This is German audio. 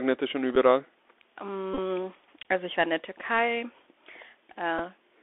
Agnette, schon überall? Um, ähm, also ich war in der Türkei, äh,